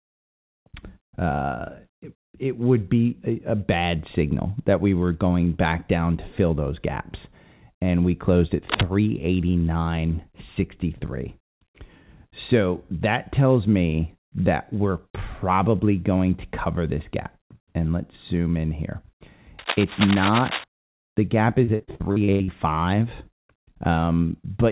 uh, it would be a, a bad signal that we were going back down to fill those gaps. And we closed at 389.63. So that tells me that we're probably going to cover this gap. And let's zoom in here. It's not, the gap is at 385, um, but